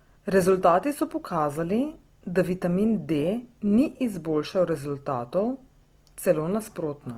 Rezultati so pokazali, da vitamin D ni izboljšal rezultatov, celo nasprotno.